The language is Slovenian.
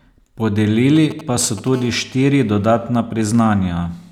Podelili pa so tudi štiri dodatna priznanja.